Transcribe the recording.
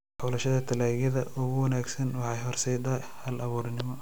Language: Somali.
Xulashada dalagyada ugu wanaagsan waxay horseedaa hal-abuurnimo.